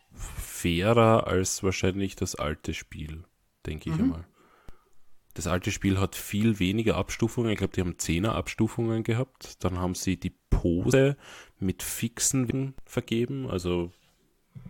fairer als wahrscheinlich das alte Spiel, denke ich mhm. einmal. Das alte Spiel hat viel weniger Abstufungen. Ich glaube, die haben 10er Abstufungen gehabt. Dann haben sie die Pose mit fixen Werten vergeben. Also